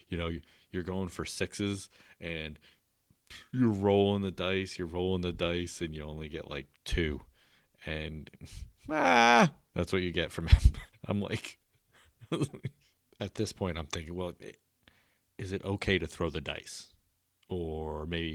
you know, you're going for sixes and you're rolling the dice, you're rolling the dice and you only get like two. And ah, that's what you get from him. I'm like, at this point, I'm thinking, well, is it okay to throw the dice, or maybe